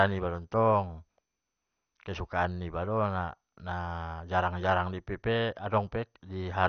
niba dottong. kesukaan niba dona najarang-jarang do, inpe adong dihari